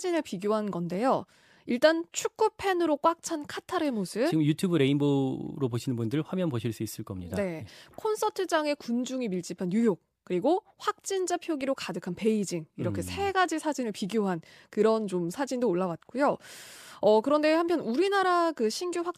사진을 비교한 건데요. 일단 축구 팬으로 꽉 찬 카타르의 모습. 지금 유튜브 레인보우로 보시는 분들 화면 보실 수 있을 겁니다. 네. 예. 콘서트장에 군중이 밀집한 뉴욕. 그리고 확진자 표기로 가득한 베이징 이렇게 음. 세 가지 사진을 비교한 그런 좀 사진도 올라왔고요. 어 그런데 한편 우리나라 그 신규